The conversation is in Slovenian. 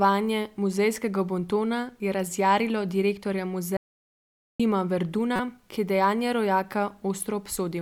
muzejskega bontona je razjarilo direktorja muzeja Tima Verduna, ki je dejanje rojaka ostro obsodil.